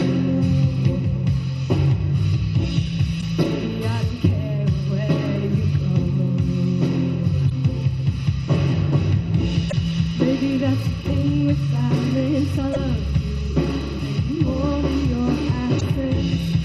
Baby, I don't care where you go. Baby, that's